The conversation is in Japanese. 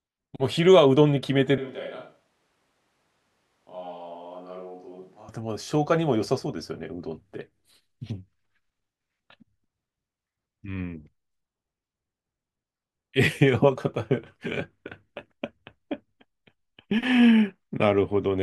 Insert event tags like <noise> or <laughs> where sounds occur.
もう昼はうどんに決めてるみたいな。ああ、なるほど。まあでも消化にも良さそうですよね、うどんって。うん。<laughs> 栄養った <laughs> なるほど